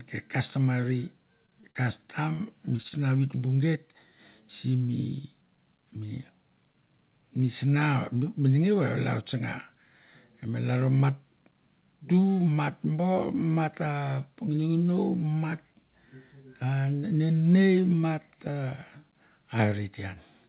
ke customary kastam mi sinavi tumbu geit simi mi misana benengeu e lalro tsanga, me lalro mat tu, mat bo, mat ta nginonginou, mat a neinei mat a, are te an.